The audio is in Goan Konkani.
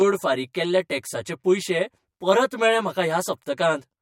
चड फारीक केल्ल्या टॅक्साचे पयशे परत मेळ्ळे म्हाका ह्या सप्तकांत,